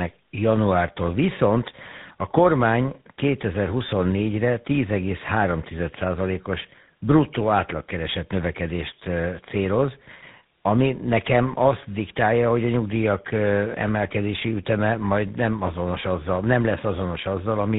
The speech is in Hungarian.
januártól, viszont a kormány 2024-re 10,3%-os bruttó átlagkeresett növekedést céloz, ami nekem azt diktálja, hogy a nyugdíjak emelkedési üteme majd nem azonos azzal, nem lesz azonos azzal, ami